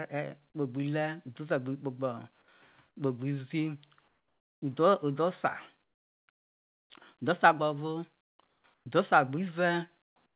kpegbo ile udhuve gbo o kpegbi izi udhuo udhosa udhe osa gbe ovo udhosa gbe ive